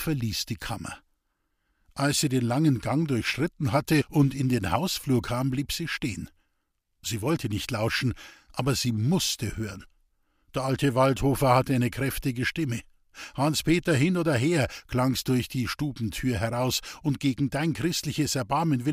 verließ die Kammer. Als sie den langen Gang durchschritten hatte und in den Hausflur kam, blieb sie stehen. Sie wollte nicht lauschen, aber sie musste hören. Der alte Waldhofer hatte eine kräftige Stimme. Hans-Peter hin oder her klang's durch die Stubentür heraus und gegen dein christliches Erbarmen will